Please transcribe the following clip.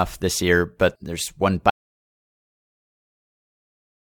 enough this year, but there's one